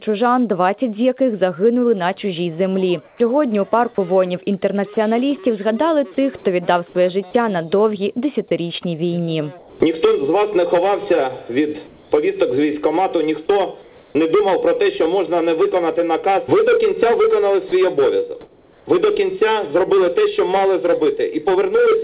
кременчужан, 20 з яких загинули на чужій землі. Сьогодні у парку воїнів-інтернаціоналістів згадали тих, хто віддав своє життя на довгій десятирічній війні. Ніхто з вас не ховався від повісток з військомату, ніхто не думав про те, що можна не виконати наказ. Ви до кінця виконали свій обов'язок. Ви до кінця зробили те, що мали зробити, і повернулися